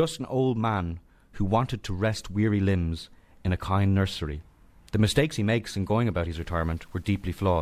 just an old man who wanted to rest weary limbs in a kind nursery. The mistakes he makes in going about his retirement were deeply flawed,